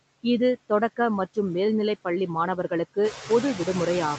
இது தொடக்க மற்றும் மேல்நிலைப் பள்ளி மாணவர்களுக்கு பொது விடுமுறையாகும்.